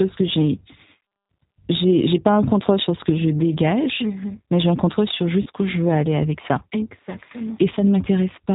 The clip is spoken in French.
chose que j'ai. J'ai pas un contrôle sur ce que je dégage, mais j'ai un contrôle sur jusqu'où je veux aller avec ça. Exactement. Et ça ne m'intéresse